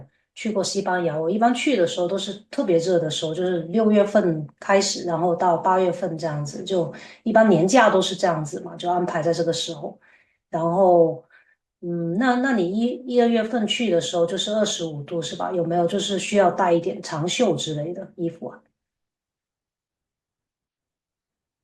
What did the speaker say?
去过西班牙，我一般去的时候都是特别热的时候，就是六月份开始，然后到八月份这样子，就一般年假都是这样子嘛，就安排在这个时候。然后，嗯，那那你一一二月份去的时候就是二十五度是吧？有没有就是需要带一点长袖之类的衣服啊？